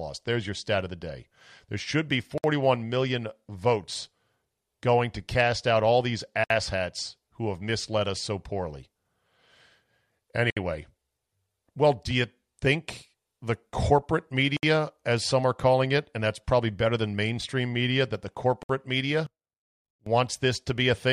lost. There's your stat of the day. There should be 41 million votes going to cast out all these asshats who have misled us so poorly. Anyway, well, do you think the corporate media, as some are calling it, and that's probably better than mainstream media, that the corporate media wants this to be a thing